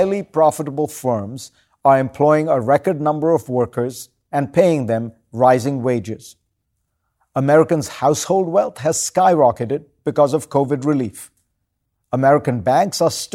highly profitable firms are employing a record number of workers and paying them rising wages. Americans' household wealth has skyrocketed because of COVID relief. American banks are